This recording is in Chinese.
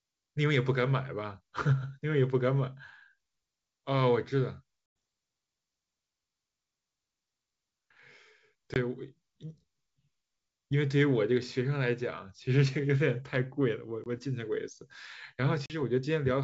你们也不敢买吧？你们也不敢买。哦，我知道，对，我因为对于我这个学生来讲，其实这个有点太贵了。我我进去过一次，然后其我觉得今天聊得